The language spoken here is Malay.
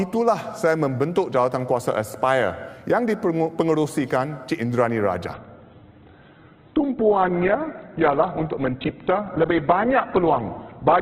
itulah saya membentuk jawatan kuasa Aspire yang dipengerusikan Cik Indrani Raja. Tumpuannya ialah untuk mencipta lebih banyak peluang bagi